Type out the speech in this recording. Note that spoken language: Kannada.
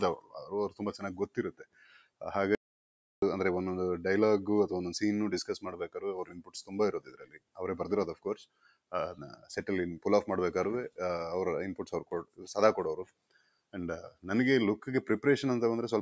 ನೋಡಿದವರು ಅವರು ಅವ್ರು ತುಂಬ ಚೆನ್ನಾಗಿ ಗೊತ್ತಿರುತ್ತೆ ಹಾಗಾಗಿ ಅಂದರೆ ಒಂದೊಂದು ಡೈಲಾಗು ಅಥವಾ ಒಂದೊಂದು ಸೀನು ಡಿಸ್ಕಸ್ ಮಾಡಬೇಕಾದ್ರೂ ಅವ್ರ ಇನ್ಪುಟ್ಸ್ ತುಂಬ ಇರೋದು ಇದರಲ್ಲಿ ಅವರೇ ಬರೆದಿರೋದು of course settle in pull off ಮಾಡಬೇಕಾದ್ರೂ ಅವರ ಇನ್ಪುಟ್ಸ್ ಅವ್ರು ಕೊಡ್ ಸದಾ ಕೊಡೋರು ಆ್ಯಂಡ್ ನನಗೆ ಲುಕ್ಗೆ ಪ್ರಿಪ್ರೇಷನ್ ಅಂತ ಬಂದರೆ ಸ್ವಲ್ಪ